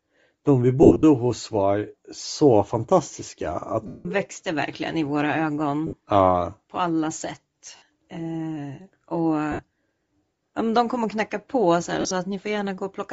de vi bodde hos var så fantastiska. Att... växte verkligen i våra ögon ja. på alla sätt. Eh, och ja, men De kom och knackade på oss och sa att ni får gärna gå och plocka